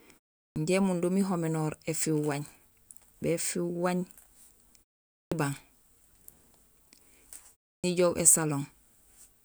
injé imundum ihoménor éfiiw waañ. Béfiiw waañ ibang, ijoow ésalon,